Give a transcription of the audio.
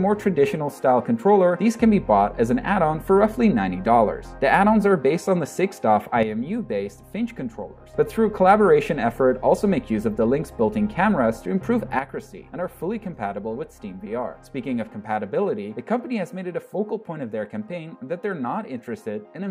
more traditional style controller, these can be bought as an add-on for roughly $90. The add-ons are based on the 6DOF IMU-based Finch controllers, but through collaboration effort also make use of the Lynx built-in cameras to improve accuracy and are fully compatible with Steam VR. Speaking of compatibility, the company has made it a focal point of their campaign that they're not interested in